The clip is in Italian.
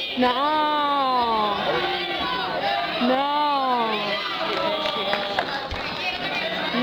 No. No.